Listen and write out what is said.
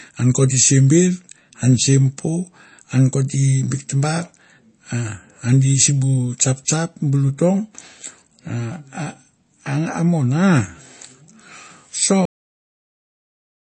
nokot i sember, a nesei i impo, a nokot i bik tambar a di simi bu tsaptsap bulu tong a a ang a mon a so